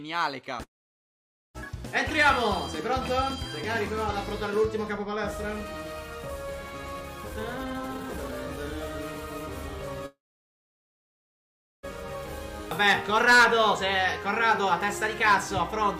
geniale, ca. Entriamo! Sei pronto? Sei carico ad affrontare l'ultimo capo palestra? Vabbè, Corrado, se... Corrado, a testa di cazzo, affrontami!